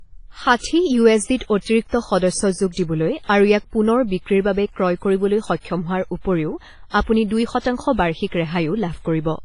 ষাঠি ইউএছডিত অতিৰিক্ত সদস্য যোগ দিবলৈ আৰু ইয়াক পুনৰ বিক্ৰীৰ বাবে ক্ৰয় কৰিবলৈ সক্ষম হোৱাৰ উপৰিও, আপুনি দুই শতাংশ বাৰ্ষিক ৰেহাইও লাভ কৰিব।